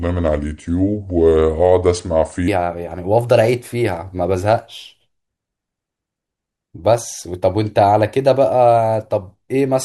من على اليوتيوب واقعد اسمع فيها يعني وافضل اعيد فيها ما بزهقش بس طب وانت على كده بقى طب ايه